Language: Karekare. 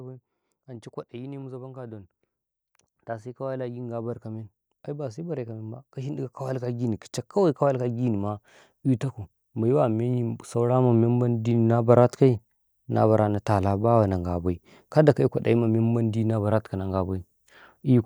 bay, an cai kwada yi ne mu zaban a don, da sai ka wala gin ga sa bar ka men, ai ba sai bareka men ba, ka shinɗi kau, ka wali kau kice gini ma, ii ta kau, me wa ma men'i saura ma men mendi na bara ta kau, na bara na tala, baya na bara nan ga bay, kada kai kwaɗayi ma memendi na bara tu kau, kan ga bay, ii